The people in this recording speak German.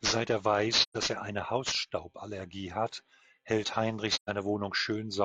Seit er weiß, dass er eine Hausstauballergie hat, hält Heinrich seine Wohnung schön